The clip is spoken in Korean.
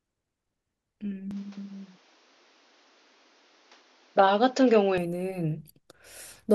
음, 나 같은 경우에는